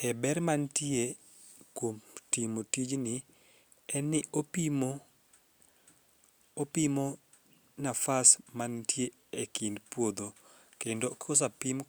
E ber mantie kuom timo tijni en ni opimo nafas mantie e kind puodho kendo kosapim